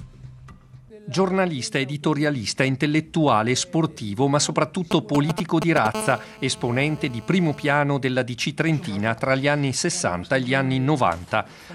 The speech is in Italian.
Giornalista, editorialista, intellettuale, sportivo, ma soprattutto politico di razza, esponente di primo piano della DC Trentina tra gli anni 60 e gli anni 90.